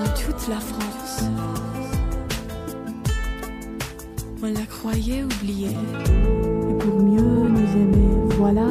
dans toute la France. croyait oublier, et pour mieux nous aimer, voilà